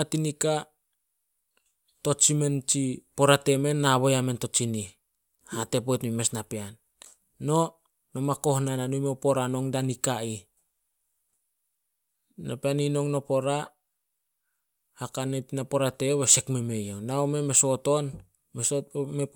tin nika, tot sin men nitsi pora temen nabo yamen to tsinih. Hate poit muin mes napean, no noma kon nah na nu meo pora nong da nika ih. Napean i ih nong no pora, haka napora teyouh bai sek me meyouh. Nao meh me soot, me soot me